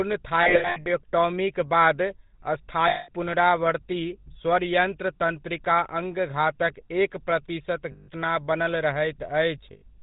पूर्ण थायरॉयडेक्टॉमीक बाद, स्थायी पुनरावर्ती स्वरयन्त्र तन्त्रिका अङ्गघातक एक प्रतिशत घटना बनल रहैत अछि।